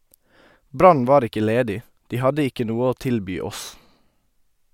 Brann var ikke ledig, de hadde ikke noe å tilby oss.